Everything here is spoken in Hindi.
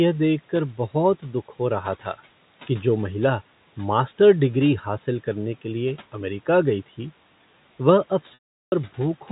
यह देख कर बहुत दुख हो रहा था कि जो महिला मास्टर डिग्री हासिल करने के लिए अमेरिका गई थी वह अब पर भूखों